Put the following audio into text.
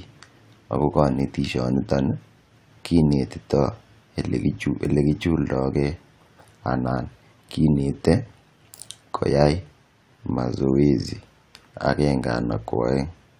ako kanetishoniton kinetito olekichuldo gei anan kinete koyai masoesi agenge anan kwaeng